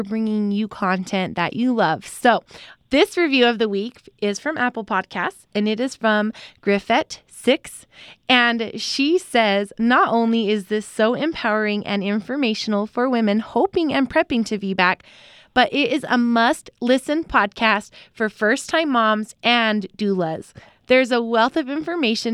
bringing you content that you love. So, this review of the week is from Apple Podcasts and it is from Griffith Six. And she says, Not only is this so empowering and informational for women hoping and prepping to VBAC, but it is a must listen podcast for first time moms and doulas. There's a wealth of information